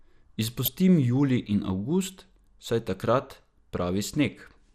Izpustim julij in avgust, saj takrat pravi sneg.